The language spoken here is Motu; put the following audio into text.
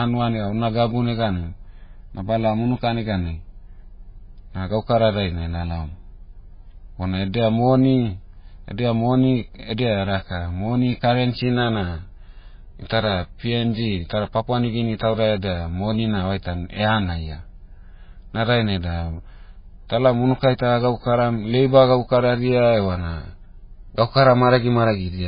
hanua nega una gabu neganai, na ba'laom unuka neganai, gaukara dainai na'laom. Bona edia moni- edia moni- edia daka moni currency' na na, itada png itada papua niugini tauda eda moni na vaitan hanaia. Na dainai da, ta'laom unukai taha gaukaram labour gaukaradia evana, gaukara maragi maragidia,